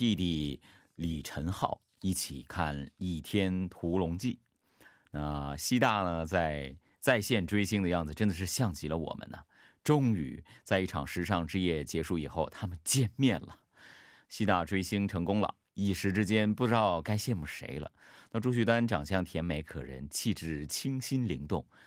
弟弟李晨浩一起看《倚天屠龙记》，那西大呢，在在线追星的样子，真的是像极了我们呢。终于在一场时尚之夜结束以后，他们见面了。西大追星成功了，一时之间不知道该羡慕谁了。那朱旭丹长相甜美可人，气质清新灵动，